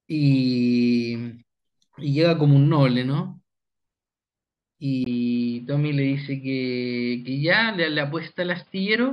y, y llega como un noble, ¿no? Y Tommy le dice que, que ya le, le apuesta el astillero.